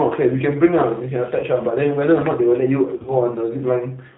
ah okay you can bring ah you can attach ah but whether they will let you go on the Zipline